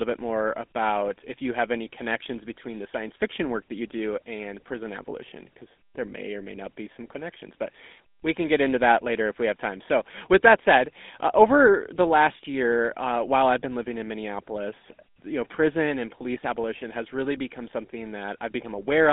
bit more about if you have any connections between the science fiction work that you do and prison abolition, because there may or may not be some connections. But we can get into that later if we have time. So, with that said, uh, over the last year, uh, while I've been living in Minneapolis, you know, prison and police abolition has really become something that I've become aware